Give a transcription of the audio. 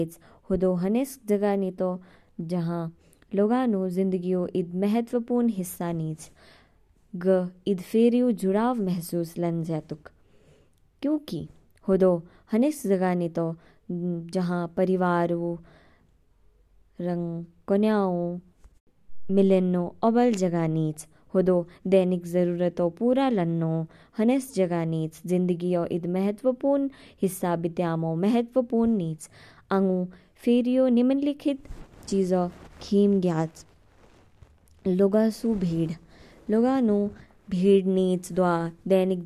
लागेच, हदौ हनेस जगह नितौ, जहाँ लोगानु जिंदगी ऊ ईद महत्त्वपूर्ण हिस्सा निच। ग ईद फेरी ऊ जुड़ाव महसूस लानजया तुक, क्योंकि हदौ हनेस जगह नितौ जहाँ परिवारु रंग कौनया ऊ मिलेन्नौ औबल जगह निच। हदौ दैनिक जरुरतो पूरा लान्नौ हनेस जगह निच, जिदंगीऔ ईद महत्त्वपूर्ण हिस्सा बितयैमो महत्त्वपूर्ण निच। आंगु फेरीऔ निम्नलिखित चीजौ खीम ज्ञयाच, लौगस ऊ भीड़, लौगा नु भीड़ निच, दवा दैनिक